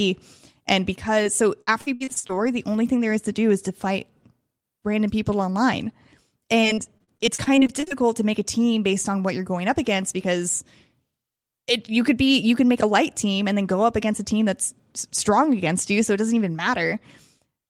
And because so after you beat the story, the only thing there is to do is to fight random people online. And it's kind of difficult to make a team based on what you're going up against because it you could be you can make a light team and then go up against a team that's strong against you, so it doesn't even matter.